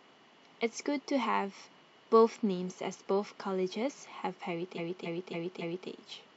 it's good to have both names as both colleges have heritage